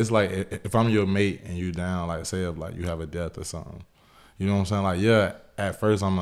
like if I'm your mate and you down, like say if like you have a death or something, you know what I'm saying? Like yeah, at first I'm